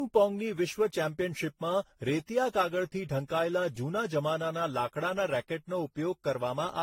પૉંગની વિશ્વ ચેમ્પિયનશિપમાં રેતિયા કાગળથી ઢંકાયેલા જૂના જમાનાના લાકડાના રેકેટનો ઉપયોગ કરવામાં